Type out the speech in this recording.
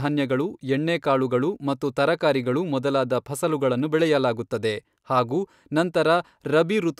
ಧಾನ್ಯಗಳು, ಎಣ್ಣೆಕಾಳುಗಳು ಮತ್ತು ತರಕಾರಿಗಳು ಮೊದಲಾದ ಫಸಲುಗಳನ್ನು ಬೆಳೆಯಲಾಗುತ್ತದೆ ಹಾಗು ನಂತರ ರಬಿ